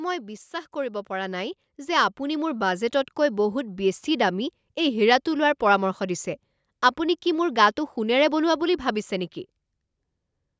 মই বিশ্বাস কৰিব পৰা নাই যে আপুনি মোৰ বাজেটতকৈ বহুত বেছি দামী এই হীৰাটো লোৱাৰ পৰামৰ্শ দিছে! আপুনি কি মোৰ গাটো সোণেৰে বনোৱা বুলি ভাবিছে নেকি?